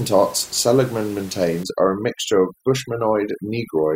Hottentots, Seligman maintains are a mixture of Bushmanoid, Negroid